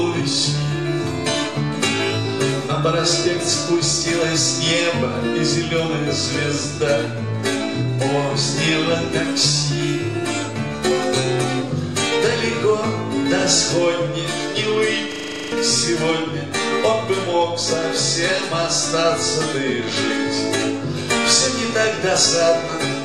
висит. На проспект спустилась с неба и зеленая звезда позднего такси. сегодня не уйти сегодня, Он бы мог совсем остаться да и жить. Все не так досадно,